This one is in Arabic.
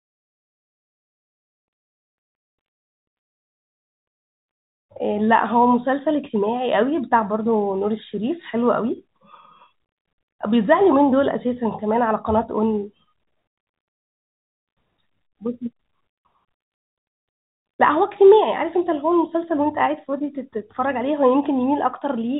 إيه، لا هو مسلسل اجتماعي قوي بتاع برضه نور الشريف حلو قوي بيتذاع اليومين دول اساسا كمان على قناه اون لا هو اجتماعي عارف انت اللي هو المسلسل وانت قاعد فاضي تت- تتفرج عليه هو يمكن يميل اكتر